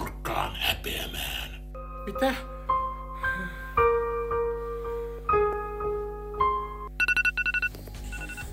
nurkkaan häpeämään. Mitä?